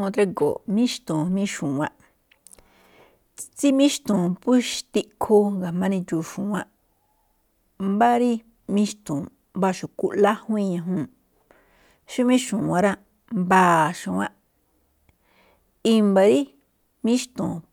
drígo̱o̱ míxtu̱u̱n jamí xu̱wánꞌ, tsí míxtu̱u̱n phú xtiꞌkhu ga̱jma̱á nindxu̱u̱ xu̱wánꞌ. Mbá rí míxtu̱u̱n mbáa xu̱kú lájuíin ñajuu̱n. Xóma̱ꞌ xu̱wán rá, mba̱a̱ xu̱wánꞌ. I̱mba̱ rí míxtu̱u̱n